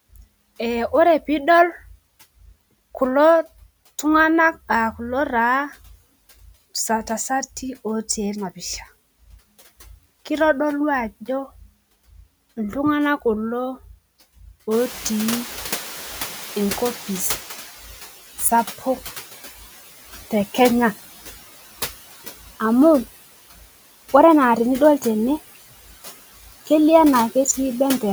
Wore piidol kulo tunganak, aah kulo taa tasati ootii ena pisha. Kitodolu ajo iltunganak kulo ootii enkopis sapuk tekenya. Amu, wore enaa tenidol tene, kelio enaa ketii